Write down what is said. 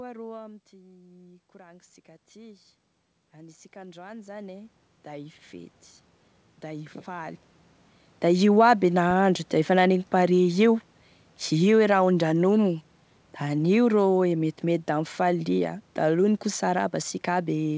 rô amty koragnisika ty, anisika androany zany e da ifety, da hifaly da io aby e nahandro da efa nanigny paré io, io raha hondranomigny da hanio rô e metimety da mifalia, da lonoky ho sara aby asika aby